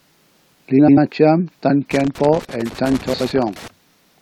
Lina Chiam Tan Kian Por and Chan Choy Siong